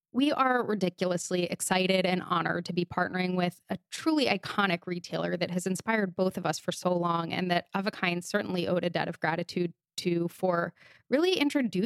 We are ridiculously excited and honored to be partnering with a truly iconic retailer that has inspired both of us for so long and that of a kind certainly owed a debt of gratitude to for really introducing